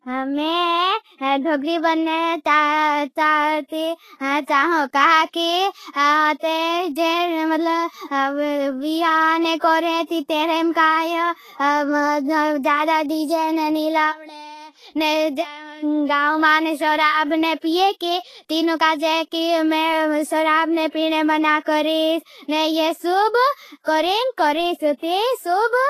मैं धोगडी बनने चाहो कहा कि व्याख्यान को रेती। तेरें काई ज़्यादा डीजेन नहीं लावने। गाऊं मां शराब ने पिये। कि तीनु का जे कि मैं शराब ने पिने मना करें। ने ये सूब करें करें सुते, सूब